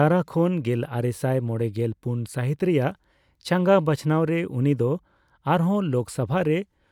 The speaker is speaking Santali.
ᱠᱷᱚᱱ ᱜᱮᱞᱟᱨᱮᱥᱟᱭ ᱢᱚᱲᱮᱜᱮᱞ ᱯᱩᱱ ᱥᱟᱦᱤᱛ ᱨᱮᱭᱟᱜ ᱪᱟᱸᱜᱟ ᱵᱟᱪᱷᱱᱟᱣ ᱨᱮ ᱩᱱᱤ ᱫᱚ ᱟᱨᱦᱚᱸ ᱞᱳᱠᱥᱚᱵᱷᱟ ᱨᱮ